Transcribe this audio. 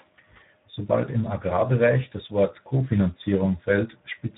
Sobald im Agrarbereich das Wort Kofinanzierung fällt, spitzen